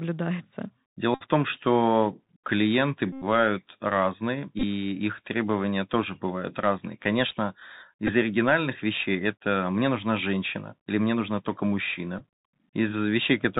соблюдается? Дело в том, что клиенты бывают разные, и их требования тоже бывают разные. Конечно, из оригинальных вещей это «мне нужна женщина» или «мне нужна только мужчина». Из вещей, которые